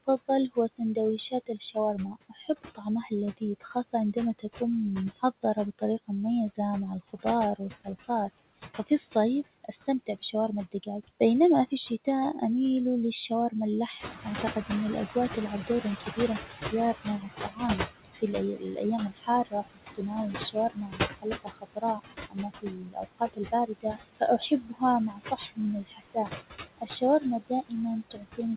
المفضل هو سندويشات الشاورما، أحب طعمها اللذيذ خاصة عندما تكون محضرة بطريقة مميزة مع الخضار والصلصات ففي الصيف أستمتع بشاورما الدجاج بينما في الشتاء أميل للشاورما اللحم أعتقد إنو الأجواء تلعب دوراً كبيراً في اختيار نوع الطعام، في الأ-الأيام الحارة أحب تناول الشاورما مع سلطة خضراء أما في الأوقات الباردة فأحبها مع صحن من الحساء، الشاورما دائماً تعطيني